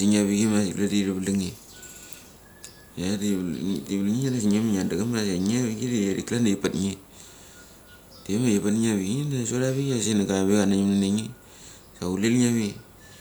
nge avik da ia tivange asik nge ma ngia dechem, nge avik da tiarik klan da tupatnge. Te ma tipat nge avichei da sot avik asik ngaka kava kanangim iramnge sa kule nge ve.